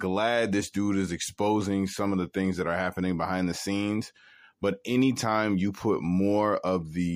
glad this dude is exposing some of the things that are happening behind the scenes. But anytime you put more of